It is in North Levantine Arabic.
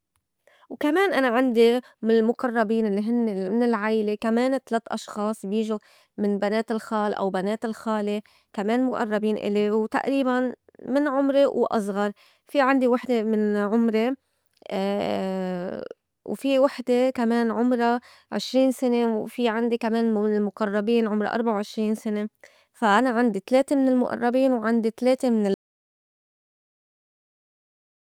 وكمان أنا عندي من المُقرّبين الّي هنّي من العيلة كمان تلات أشخاص بيجو من بنات الخال أو بنات الخالة كمان مُئرّبين إلي وتئريباً من عُمري وأزغر في عندي وحدة من عُمري، وفي وحدة كمان عُمرا عشرين سنة، وفي عندي كمان من المُقرّبين عُمرا أربعة وعشرين سنة، فا أنا عندي تلاتة من المُئرّبين وعندي تلاتة من